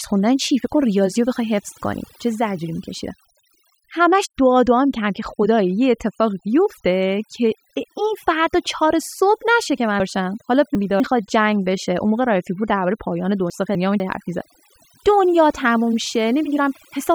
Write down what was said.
خوندن چی فکر کن ریاضی رو بخوای حفظ کنی چه زجری میکشیدم همش دعا دعا میکردم که خدای یه اتفاق بیفته که این فردا چهار صبح نشه که من بیدار شم حالا میخواد جنگ بشه اون موقع رایفی پور درباره پایان دنیا و این چیزا خیلی حرف میزد دنیا تموم شه نمیدونم حساب